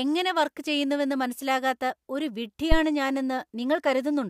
എങ്ങനെ വർക്ക് ചെയ്യുന്നെവെന്നു മനസ്സിലാകാത്ത ഒരു വിഡ്ഢിയാണ് ഞാൻ എന്ന് നിങ്ങൾ കരുതുന്നുണ്ടോ?